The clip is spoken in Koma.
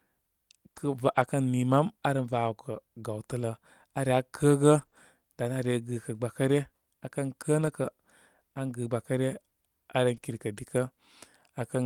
kə va, akən ni mam aren vakə gawtələ. are akə gə dan aa re gɨkə gbakə ryə. Akən kə nə kə an gɨ gbakə ryə. Are kirkə dikə. Aken